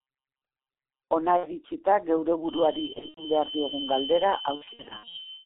Hona iritsita, geure buruari egin behar diogun galdera hauxe da.